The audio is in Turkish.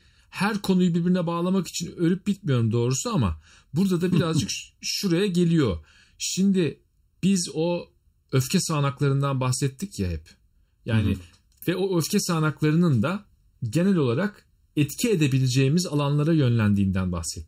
her konuyu birbirine bağlamak için ölüp bitmiyorum doğrusu ama burada da birazcık şuraya geliyor. Şimdi biz o öfke sağanaklarından bahsettik ya hep. Yani hı ve o öfke sağanaklarının da genel olarak etki edebileceğimiz alanlara yönlendiğinden bahsettik.